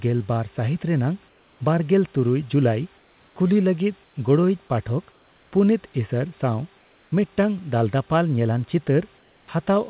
ᱵᱟᱨ ᱥᱟᱦᱤᱛ ᱨᱮᱱᱟᱜ ᱵᱟᱨᱜᱮᱞ ᱛᱩᱨᱩᱭ ᱡᱩᱞᱟᱭ 'ᱠᱩᱞᱤ' ᱞᱟᱹᱜᱤᱫ ᱜᱚᱲᱚᱭᱤᱡᱽ ᱯᱟᱴᱷᱚᱠ ᱯᱩᱱᱤᱛ ᱤᱥᱟᱨ ᱥᱟᱣ ᱢᱤᱫᱴᱟᱝ ᱫᱟᱞᱫᱟᱯᱟᱞ ᱧᱮᱞᱟᱱ ᱪᱤᱛᱟᱹᱨ ᱦᱟᱛᱟᱣ